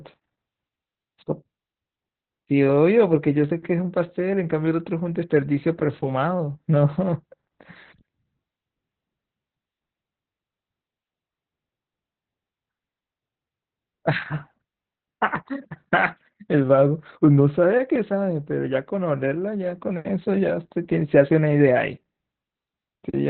Esto- Sí, obvio, porque yo sé que es un pastel, en cambio el otro es un desperdicio perfumado. No, el vago. pues, no sabe a qué sabe, pero ya con olerla, ya con eso, ya usted tiene, se hace una idea ahí. Usted ya